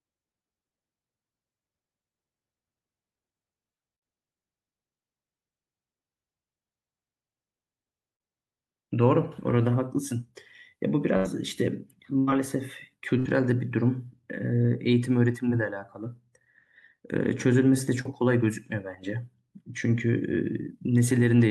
Doğru, orada haklısın. Ya bu biraz işte maalesef kültürel de bir durum. Ee, eğitim öğretimle de alakalı. Ee, çözülmesi de çok kolay gözükmüyor bence. Çünkü e, nesillerin